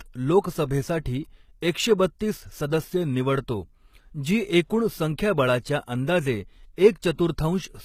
लोकसभेसाठी एकशे बत्तीस सदस्य निवडतो, जी एकूण संख्याबळाच्या अंदाजे एक चतुर्थांश